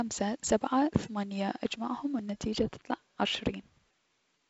خمسة سبعة ثمانية و اجمعهم و النتيجة تطلع عشرين.